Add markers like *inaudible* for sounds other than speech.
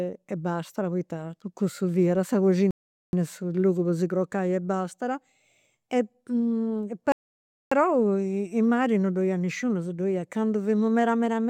bastat, poita cussu fiat sa coxina e su logu po si crocai e bastada. *hesitation* Però in mari non dd'oiat nisciunus, ddoi est, candu femus meda meda